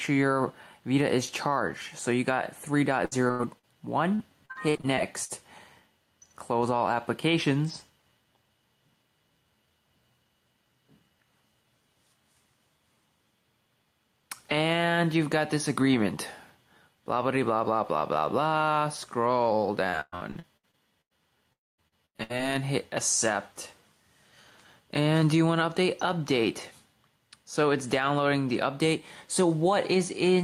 sure your Vita is charged. So you got 3.01, hit Next close all applications. And you've got this agreement. Blah, blah, blah, blah, blah, blah, blah. Scroll down. And hit accept. And do you want to update? Update. So it's downloading the update. So what is in